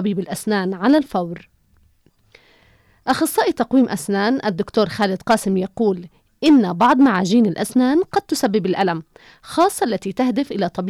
طبيب الأسنان على الفور أخصائي تقويم أسنان الدكتور خالد قاسم يقول إن بعض معاجين الأسنان قد تسبب الألم خاصة التي تهدف إلى تبييض